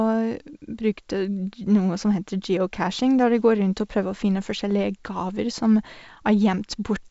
Og brukte dz noe som heter geocaching, der du går rundt og prøver å finne forskjellige gaver som er gjemt bort